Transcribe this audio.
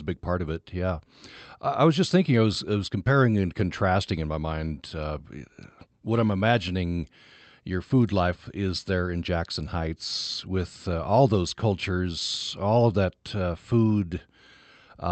a big part of it. Yeah, I was just thinking. I was I was comparing and contrasting in my mind uh, what I'm imagining your food life is there in Jackson Heights with uh, all those cultures, all of that uh, food,